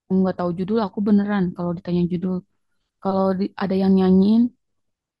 nggak tahu judul aku beneran kalau ditanya judul. Kalau di- ada yang nyanyiin,